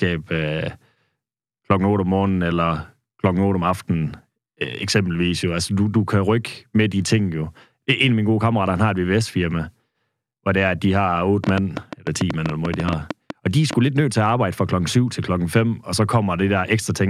regnskab øh, klokken 8 om morgenen eller klokken 8 om aftenen, øh, eksempelvis jo. Altså du, du kan rykke med de ting jo. En af mine gode kammerater, han har et VVS-firma, hvor det er, at de har otte mand, eller ti mand, eller hvor de har og de er sgu lidt nødt til at arbejde fra klokken 7 til klokken 5, og så kommer det der ekstra ting